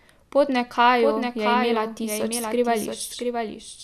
V Podnekaju je imela tisoč skrivališč.